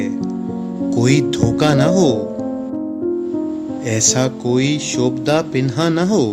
कोई धोखा ना हो ऐसा कोई शोभदा पिन्हा ना हो